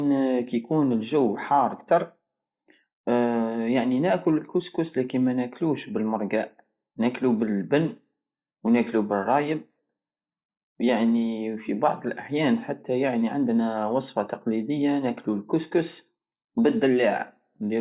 كي يكون الجو حار كتر يعني ناكل الكسكس لاكن مناكلوش بالمرقة ناكلو باللبن وناكلو بالرايب يعني قي بعض الاحيان حتى يعني عندنا وصفة تقلبدية ناكلو الكسكس بالدلاع نديرو